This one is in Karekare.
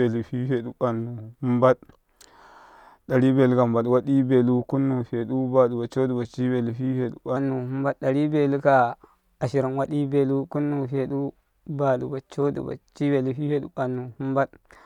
ნelu fi fe ɗ u ნannu, mba ɗ u Dicca belu ka ashirin wa ɗ i belu, kunnu, fe ɗ u, ba ɗ u, baco ɗ i baci ნelu, fi fe ɗ u ნannu mba ɗ,